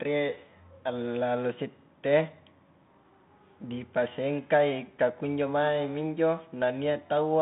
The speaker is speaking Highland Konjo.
rie allalo sitte, dipasengkai, ka kunjo mae minjo na nia taua